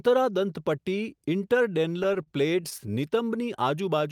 અંતરાદંતપટ્ટી, inter dental plates નિતંબની આજુબાજુ